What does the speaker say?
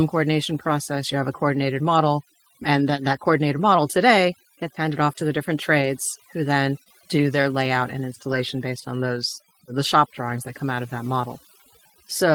coordination process, you have a coordinated model, and then that coordinated model today gets handed off to the different trades who then do their layout and installation based on those the shop drawings that come out of that model. So